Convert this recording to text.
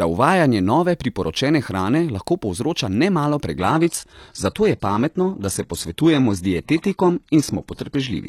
da uvajanje nove, priporočene hrane lahko povzroča nemalo preglavic, zato je pametno, da se posvetujemo z dietetikom in smo potrpežljivi.